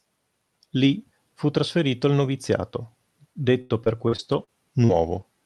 Lì fu trasferito il noviziato, detto per questo "nuovo".